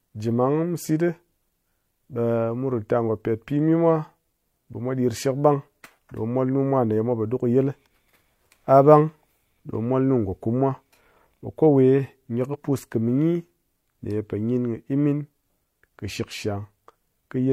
ji mang kɨ mu sit ɗi ɓe mu ru tar ngo pet pimi mwa ɓe mwa ɗirshik ɓang ɗo mwanu mwa ye mwa po ɗu kɨ yil li a ɓang ɗo mwal nu ngo kuum mwa ɓe kowe gyi pus kɨ mi gyi ne ye po gyin kɨ imin kɨ shikshang kɨ